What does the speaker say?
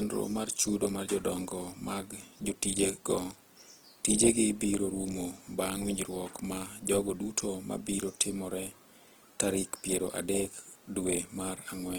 chenro mar chudo mar jodongo mag jotijego, tijegi biro rumo bang’ winjruok ma jogo duto ma biro timore tarik piero adek dwe mar ang’wen.